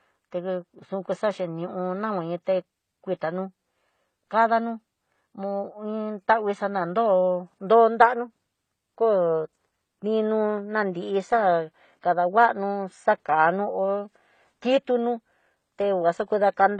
té ku xaxhi nió no nguité nguitano kadanó, mo in tado xanadó dondano, ko nino na nri xa'á kadanguana kadanguano xakano hó, kidnú tengua xadakantanó